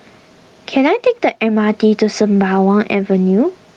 can I take the M R T to Sembawang Avenue